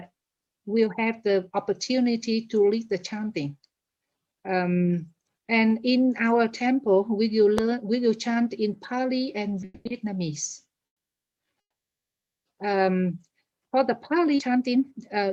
will have the opportunity to lead the chanting. Um, and in our temple, we will learn, we will chant in Pali and Vietnamese. Um, for the Pali chanting, uh,